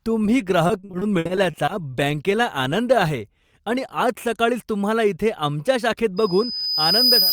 तुम्ही ग्राहक म्हणून मिळाल्याचा बँकेला आनंद आहे आणि आज सकाळीच तुम्हाला इथे आमच्या शाखेत बघून आनंद झाला, सर!